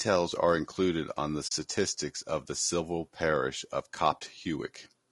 Details are included on the statistics of the civil parish of Copt Hewick.